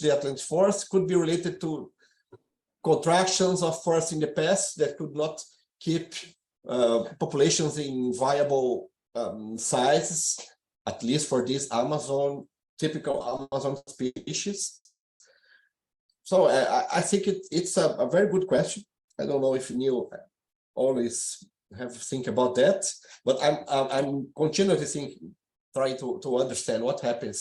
the Atlantic Forest could be related to contractions of forests in the past that could not keep uh, populations in viable um, sizes, at least for these Amazon, typical Amazon species. So I, think it, it's a, a, very good question. I don't know if Neil always have to think about that, but I'm, I'm, I'm continuously thinking, trying to, to understand what happens,